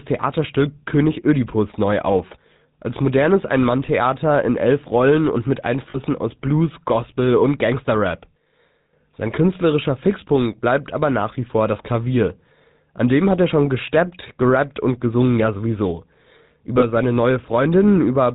Theaterstück König Ödipus neu auf. Als modernes Ein-Mann-Theater in elf Rollen und mit Einflüssen aus Blues, Gospel und Gangster-Rap. Sein künstlerischer Fixpunkt bleibt aber nach wie vor das Klavier. An dem hat er schon gesteppt, gerappt und gesungen ja sowieso über seine neue Freundin, über